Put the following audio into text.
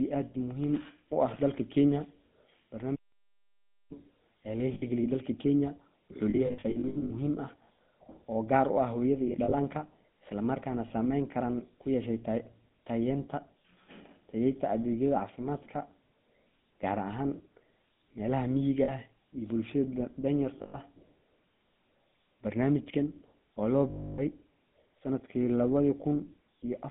iyo aad muhim u ah dalka Kenya. Barnaamijka ee laga hirgeliyay dalka Kenya wuxuu leeyahay faa’iidooyin muhiim ah oo gaar u ah hooyada iyo dhallaanka, isla markaana saameyn ballaaran ku yeeshay tayeynta adeegyada caafimaadka, gaar ahaan meelaha miyiga ah iyo bulshada danyarta ah. Barnaamijkan oo la sanadkii labadi kun iyo